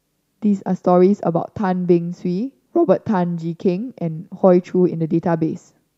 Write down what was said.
there are stories about Tan Beng Swee Robert Tan Jee Keng and Hoey Choo in the database